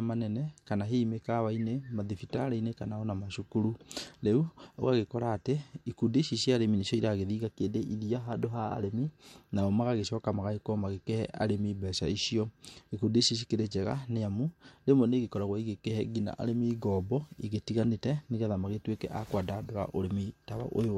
manene, kana hihi mĩkawa-inĩ, mathibitarĩ-inĩ ona kana macukuru. Rĩu ũgagĩkora atĩ, ikundi ici cia arĩmi nĩcio ciragĩthiĩ cikendia iria handũ ha arĩmi, nao magagĩcoka magagĩkorwo makĩhe arĩmi mbeca icio. Ikundi ici cikĩrĩnjega nĩ amu rĩmwe nĩigĩkoragwo igĩkĩhe nginya arĩmi ngombo cigitiganĩte, nĩgetha magĩtuĩke a kwandandũra ũrĩmi ta ũyũ